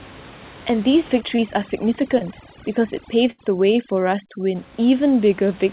and these victories are significant because it paves the way for us to win even bigger